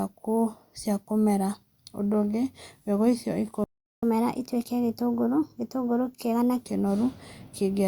cia kũmera. Ũndũ ũngĩ mbegu icio cikũmera ituĩke gĩtũngũrũ kĩega na kĩnoru,